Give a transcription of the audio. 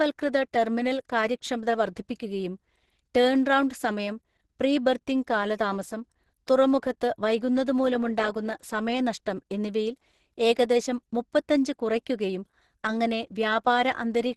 യന്ത്രവത്കൃത terminal‍ കാര്യക്ഷമത വർദ്ധിപ്പിക്കുകയും turnaround സമയം, പ്രീ ബർത്തിങ് കാലതാമസം, തുറമുഖത്ത് വൈകുന്നതു മൂലമുണ്ടാകുന്ന സമയ നഷ്ടം എന്നിവയില്‍ ഏകദേശം മുപ്പത്തഞ്ച് കുറയ്ക്കുകയും, അങ്ങനെ വ്യാപാര